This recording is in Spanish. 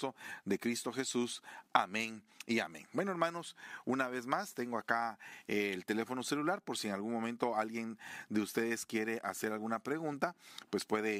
de Cristo Jesús. Amén y amén. Bueno, hermanos, una vez más tengo acá eh, el teléfono celular por si en algún momento alguien de ustedes quiere hacer alguna pregunta, pues puede